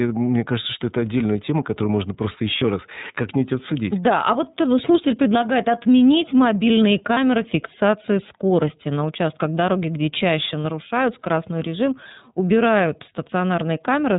мне кажется, что это отдельная тема, которую можно просто еще раз как-нибудь обсудить. Да, а вот э, слушатель предлагает отменить мобильные камеры фиксации скорости на участках дороги, где чаще нарушают скоростной режим, убирают стационарные камеры,